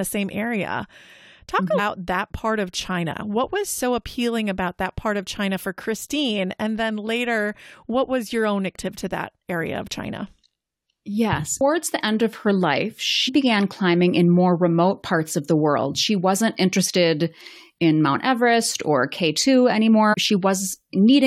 the same area. Talk mm-hmm. about that part of China. What was so appealing about that part of China for Christine? And then later, what was your own relative to that area of China? Yes. towards the end of her life, she began climbing in more remote parts of the world. She wasn't interested in Mount Everest or K2 anymore. She was needing